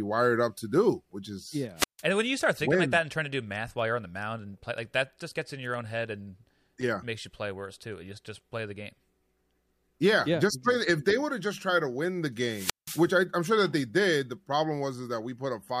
wired up to do, which is yeah. And when you start thinking like that and trying to do math while you're on the mound and play like that, just gets in your own head and yeah, makes you play worse too. You just just play the game. Yeah, yeah, just play. If they would have just tried to win the I, am sure that they did, the problem was is that we put up five